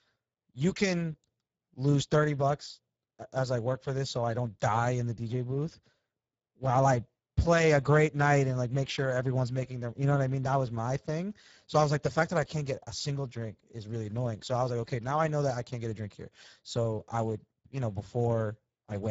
you can lose thirty bucks as I work for this so I don't die in the DJ booth while I play a great night and like make sure everyone's making their you know what I mean that was my thing so I was like the fact that I can't get a single drink is really annoying so I was like okay now I know that I can't get a drink here so I would you know before I went